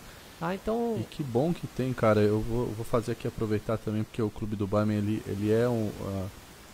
Tá? Então... E que bom que tem, cara. Eu vou, vou fazer aqui aproveitar também, porque o Clube do Barman, ele, ele é um... Uh